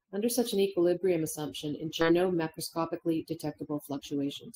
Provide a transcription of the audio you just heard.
Under such an equilibrium assumption, in are no macroscopically detectable fluctuations.